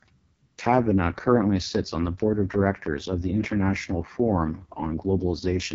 Cavanagh currently sits on the board of directors of the International Forum on Globalization.